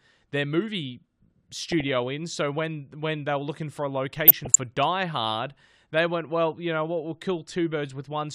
their movie studio in. So when when they were looking for a location for Die Hard, they went, well, you know what, we'll kill two birds with one